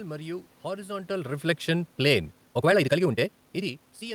మరియు horizontal reflection plane ఒకవేళ ఇది కలిగి ఉంటే ఇది సిఏన్వి